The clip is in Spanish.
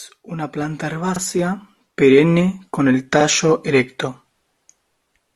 una planta herbácea perenne con el tallo erecto.